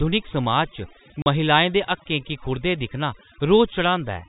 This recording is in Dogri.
आधुनिक समाज च महिलाएं दे हक्कें गी खुरदे दिक्खना रौह् चढ़ांदा ऐ।